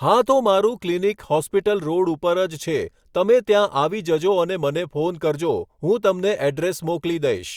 હા તો મારું ક્લિનિક હોસ્પિટલ રોડ ઉપર જ છે તમે ત્યાં આવી જજો અને મને ફોન કરજો હું તમને એડ્રેસ મોકલી દઈશ